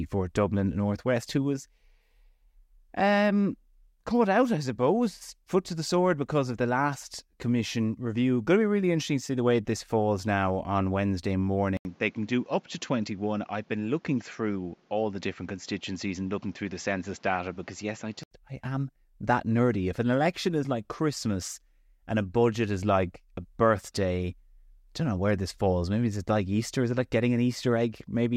for Dublin Northwest, who was um, caught out, I suppose, foot to the sword because of the last commission review. Going to be really interesting to see the way this falls now on Wednesday morning. They can do up to 21. I've been looking through all the different constituencies and looking through the census data because, yes, I just, I am that nerdy. If an election is like Christmas and a budget is like a birthday, don't know where this falls. Maybe it's like Easter. Is it like getting an Easter egg? Maybe